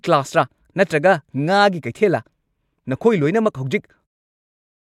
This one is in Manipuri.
ꯀ꯭ꯂꯥꯁꯔ ꯅꯠꯇ꯭ꯔꯒ ꯉꯥꯒꯤ ꯀꯩꯊꯦꯜꯂ? ꯅꯈꯣꯏ ꯂꯣꯏꯅꯃꯛ ꯍꯧꯖꯤꯛ ꯐꯥꯟ ꯃꯊꯛꯇ ꯂꯦꯞꯄꯣ!